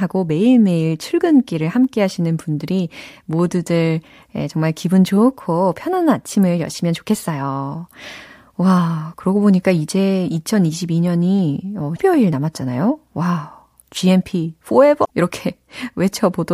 하고 매일매일 출근길을 함께 하시는 분들이 모두들 예, 정말 기분 좋고 편안한 아침을 여시면 좋겠어요. 와, 그러고 보니까 이제 2022년이 10여일 어, 남았잖아요. 와우. GMP forever 이렇게 외쳐보도록